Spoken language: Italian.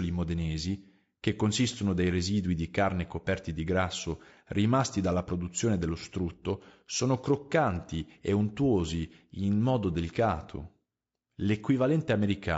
modenesi, che consistono dei residui di carne coperti di grasso rimasti dalla produzione dello strutto, sono croccanti e untuosi in modo delicato. L'equivalente americano